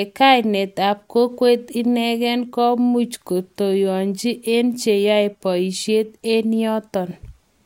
kainet ab kokwet inegen komuch korotyioibu ot cheyoe boishet eng yoton.